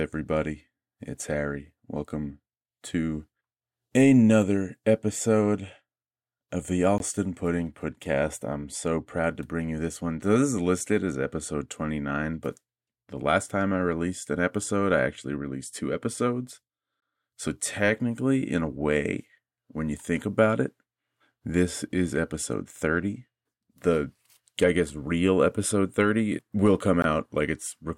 everybody? It's Harry. Welcome to another episode of the Allston Pudding Podcast. I'm so proud to bring you this one. This is listed as episode 29, but the last time I released an episode, I actually released two episodes. So, technically, in a way, when you think about it, this is episode 30. The I guess real episode 30 will come out like it's